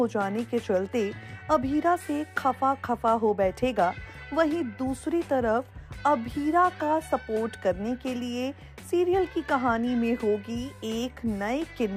हो जाने के चलते अभीरा से खफा खफा हो बैठेगा वहीं दूसरी तरफ अभीरा का सपोर्ट करने के लिए सीरियल की कहानी में होगी एक नए किन्नर